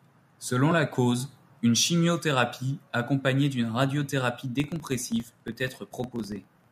Selon la cause, une chimiothérapie, accompagnée d'une radiothérapie décompressive, peut être proposée.